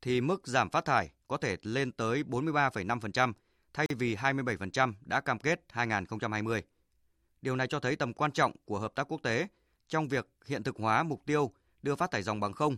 thì mức giảm phát thải có thể lên tới 43,5% thay vì 27% đã cam kết 2020. Điều này cho thấy tầm quan trọng của hợp tác quốc tế trong việc hiện thực hóa mục tiêu đưa phát thải dòng bằng không,